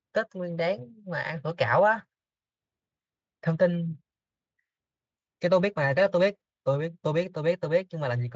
Tết Nguyên Đán mà ăn phở cảo á thông tin cái tôi biết mà cái đó tôi biết tôi biết tôi biết tôi biết tôi biết nhưng mà làm gì